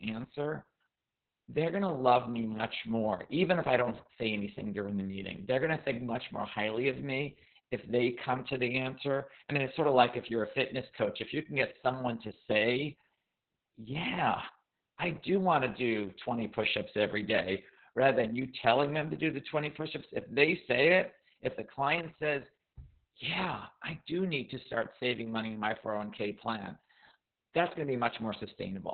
answer, they're going to love me much more, even if I don't say anything during the meeting. They're going to think much more highly of me if they come to the answer. I mean, it's sort of like if you're a fitness coach, if you can get someone to say, Yeah, I do want to do 20 push ups every day, rather than you telling them to do the 20 push ups, if they say it, if the client says, Yeah, I do need to start saving money in my 401k plan, that's going to be much more sustainable.